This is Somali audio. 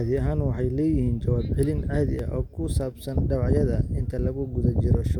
caadi ahaan waxay leeyihiin jawaab celin caadi ah oo ku saabsan dhaawacyada inta lagu guda jiro